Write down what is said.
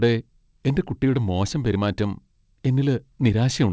എന്റെ കുട്ടിയുടെ മോശം പെരുമാറ്റം എന്നില് നിരാശ